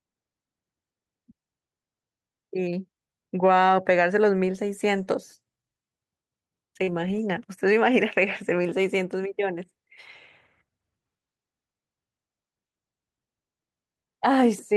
Sí. Wow, pegarse los mil seiscientos, ¿Se imagina? ¿Usted se imagina pegarse 1.600 millones? Ay,